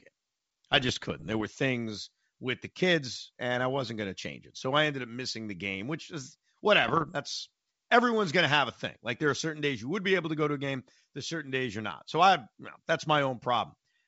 game. I just couldn't. There were things with the kids, and I wasn't going to change it. So I ended up missing the game, which is whatever. That's everyone's going to have a thing. Like there are certain days you would be able to go to a game, there's certain days you're not. So I, you know, that's my own problem.